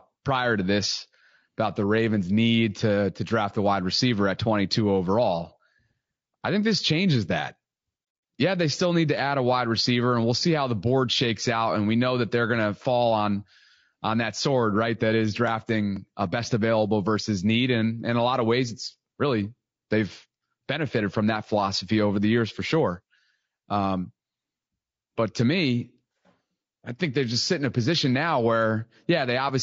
prior to this about the Ravens need to to draft a wide receiver at 22 overall. I think this changes that. Yeah, they still need to add a wide receiver and we'll see how the board shakes out and we know that they're going to fall on on that sword, right? That is drafting a best available versus need and in a lot of ways it's really they've benefited from that philosophy over the years for sure. Um, but to me, I think they're just sitting in a position now where, yeah, they obviously